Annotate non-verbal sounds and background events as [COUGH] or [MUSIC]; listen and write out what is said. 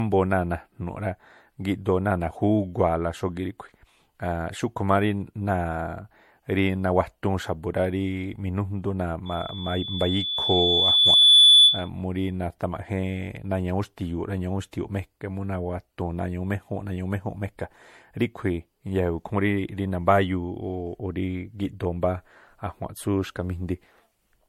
chámboo náa̱ najnu̱ꞌ rá, gíꞌdoo̱ náa̱ najúgua̱a̱la xógíꞌ ríꞌkhui̱. [HESITATION] xúꞌkhu̱ má rí náa̱ꞌ rí nawatuun xa̱bu̱ rá rí minujdú [HESITATION] mbayá ikhoo a̱jua̱n murí natamaꞌjéén náa̱ ̱ñawún xti̱yu̱u̱ꞌ rá, ñawún xti̱yu̱u̱ꞌ má e̱ke̱ mú nawatuu̱n náa̱ ñawún méjúu̱nꞌ ñawún méjúu̱nꞌ má e̱ka̱ ríꞌkhui̱ yau khúúnꞌ riiꞌ rí nambáyuu o̱ rí gíꞌdoo mbá a̱jua̱nꞌ tsú xkamíjndi.